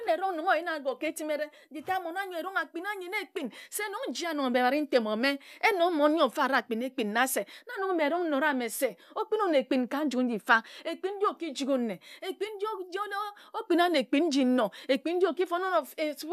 erong nong o yen ago ka ehimere. Nji tat mmon anyo erong a kpina nnyen ekpin. se nong nji ano ka etimere yen nong ntem ome a ri a yima se nong ntem ome yen nong mmon se nong anor abare ntem ome enoi mmon nyor mfa areh akpina ekpin na nong mme erong anora anor se okpinin na ekpin ka nju nyi mfa ekpin nji okijik n me ekpin nji okpin anor ekpin nji nnor ekpin nji okifon n efub